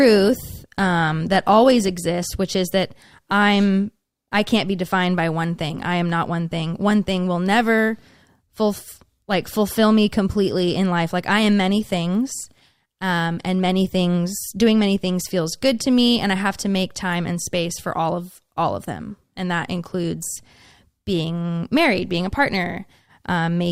truth um, that always exists which is that i'm i can't be defined by one thing i am not one thing one thing will never fulf- like fulfill me completely in life like i am many things um, and many things, doing many things feels good to me, and I have to make time and space for all of all of them, and that includes being married, being a partner, um,